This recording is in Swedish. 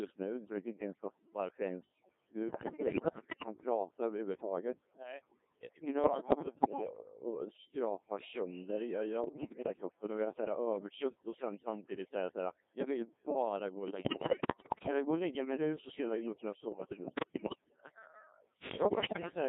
just nu, så jag vet inte ens var, varför jag ens, hur, hur, det är möjligt att jag kan prata överhuvudtaget. Nej. Eh, mina ögon håller på att skrapa sönder, jag, jag har ont i hela kroppen och jag är så här övertrött och sen samtidigt säger jag så här, jag vill bara gå och lägga mig. Skulle jag gå och lägga mig nu så skulle jag nog kunna sova tills i natt. och jag bara känner så här,